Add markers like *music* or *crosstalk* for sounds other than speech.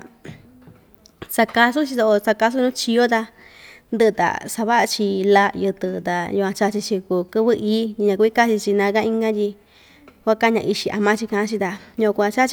*noise* sakasun‑chi o sakasun‑chi nuu chiyo ta ndɨ'ɨ ta sava'a‑chi la'yɨ‑tɨ ta yukuan chachi‑chi chii kuu kɨvɨ ií tyi ña‑kuvi kachi‑chi na ka inka tyi kuakaña ixi ama‑chi ka'an‑chi ta yukuan kuu